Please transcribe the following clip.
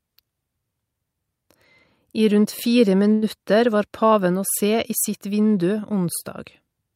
I rundt fire minutter var paven å se i sitt vindu onsdag.